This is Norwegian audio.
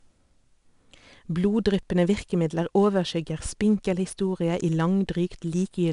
Bloddryppende virkemidler overskygger spinkel historie i langdrygt, likegyldig